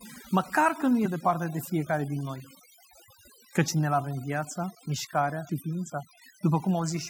măcar că nu este departe de fiecare din noi. Căci ne avem viața, mișcarea și ființa, după cum au zis și